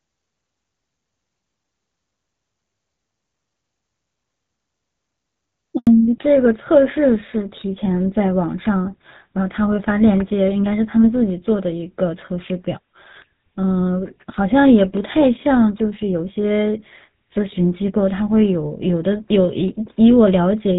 嗯，这个测试是提前在网上，呃，他会发链接，应该是他们自己做的一个测试表。嗯，好像也不太像，就是有些咨询机构它会有有的有以以我了解，